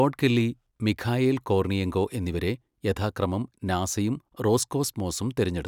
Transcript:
Kelly, Mikhail Kornienko എന്നിവരെ യഥാക്രമം നാസയും റോസ്കോസ്മോസും തിരഞ്ഞെടുത്തു.